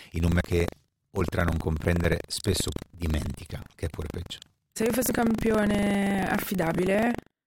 in un che, oltre a non comprendere, spesso dimentica, che è pure peggio. Se io fossi campione affidabile,